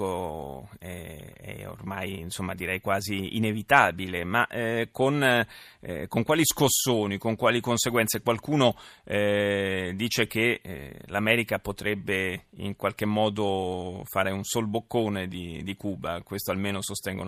caraibico è, è, ormai, insomma, direi quasi inevitabile, ma eh, con, eh, con, quali scossoni, con quali conseguenze? Qualcuno eh, dice che eh, l'America potrebbe in qualche modo fare un sol boccone di, di Cuba, questo almeno sostengono